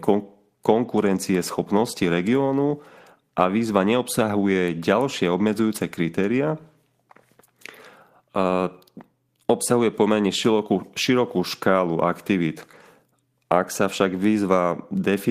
konkurencie schopnosti regiónu a výzva neobsahuje ďalšie obmedzujúce kritéria, e, obsahuje pomerne širokú, širokú škálu aktivít. Ak sa však výzva